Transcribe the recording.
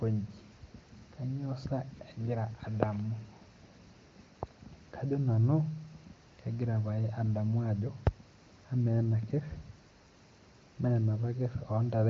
aikonji kanyio sa egira adamu kajo nanu kegira pae adamu ajo amaa ena kerr menapa kerr ontare